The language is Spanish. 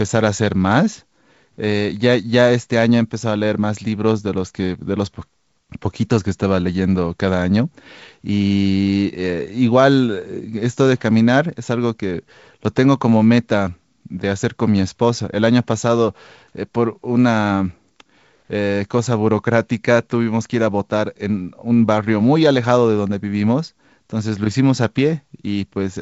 empezar a hacer más. Eh, ya, ya este año he empezado a leer más libros de los que, de los poquitos que estaba leyendo cada año. Y eh, igual eh, esto de caminar es algo que lo tengo como meta de hacer con mi esposa. El año pasado, eh, por una eh, cosa burocrática, tuvimos que ir a votar en un barrio muy alejado de donde vivimos. Entonces lo hicimos a pie y pues